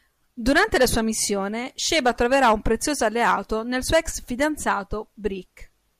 Durante la sua missione Sheba troverà un prezioso alleato nel suo ex fidanzato Brick.